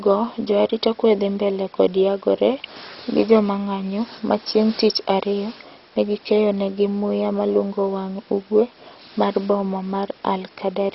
go, jo arita kwee dhi mbele kod nyagore gi jomang'anyo machieng tich ariyo negikeyo negi muya malungo wang' ugwe mar boma ma al-Qadarif.